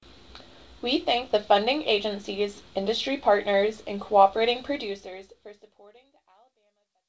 We thank the funding agencies, industry partners, and cooperating producers for supporting the Alabama